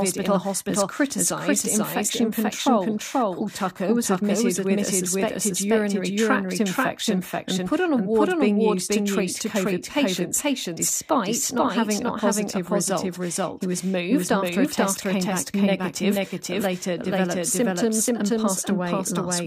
in the hospital has criticised infection control. Paul Tucker was admitted with a suspected urinary tract infection and put on a ward being used to treat COVID patients despite not having a positive result. He was moved after a test came back negative, but later developed symptoms and passed away